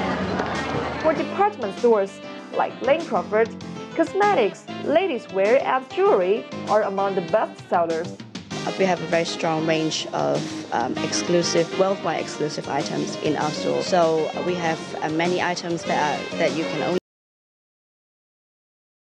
For department stores like Lane Crawford, cosmetics, ladies' wear, and jewelry are among the best sellers. We have a very strong range of um, exclusive, worldwide exclusive items in our store. So uh, we have uh, many items that, are, that you can only Kong.